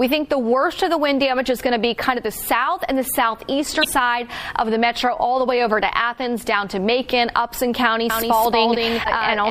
we think the worst of the wind damage is going to be kind of the south and the southeastern side of the metro all the way over to Athens, down to Macon, Upson County, Spalding, and